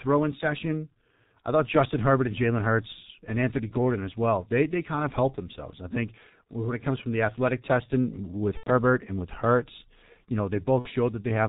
throw in session I thought Justin Herbert and Jalen Hurts and Anthony Gordon as well. They they kind of help themselves. I think when it comes from the athletic testing with Herbert and with Hurts, you know, they both showed that they have